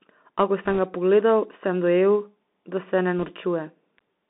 A ko sem ga pogledal, sem dojel, da se ne norčuje.